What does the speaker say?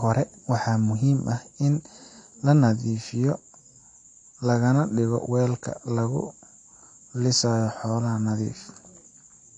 hore, waxaa muhiim ah in nadiif laga dhigo weelka lagu lisayo xoolaha.